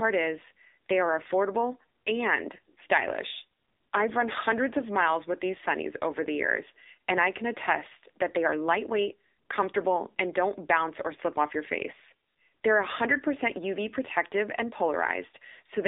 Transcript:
part is they are affordable and stylish. I've run hundreds of miles with these sunnies over the years, and I can attest that they are lightweight, comfortable, and don't bounce or slip off your face. They're 100% UV protective and polarized, so they